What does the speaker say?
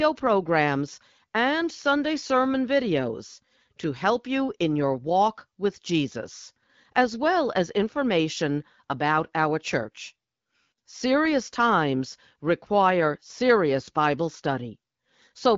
programs and Sunday sermon videos to help you in your walk with Jesus, as well as information about our church. Serious times require serious Bible study. So